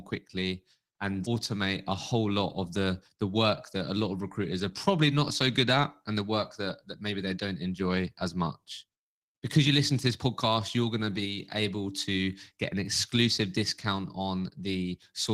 quickly and automate a whole lot of the the work that a lot of recruiters are probably not so good at and the work that that maybe they don't enjoy as much because you listen to this podcast, you're going to be able to get an exclusive discount on the